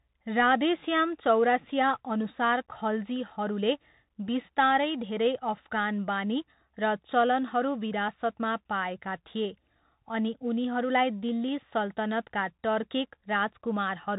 राधे श्याम चौरसियाअनुसार, खल्जीहरूले बिस्तारै धेरै अफगान बानी र चलनहरू विरासतमा पाएका थिए, अनि उनीहरूलाई दिल्ली सल्तनतका टर्किक राजकुमारहरूले